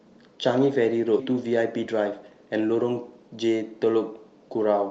Changi Ferry Road two V I P Drive and Lorong J Telok Kurau